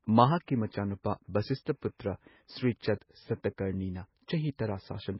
ꯃꯍꯥꯛꯀꯤ ꯃꯆꯥꯅꯨꯄꯥ ꯚꯁꯤꯁꯊꯄꯨꯇ꯭ꯔ ꯁ꯭ꯔꯤ ꯆꯙ ꯁꯇꯀꯔꯅꯤꯅ ꯆꯍꯤ ꯇꯔꯥ ꯁꯥꯁꯟ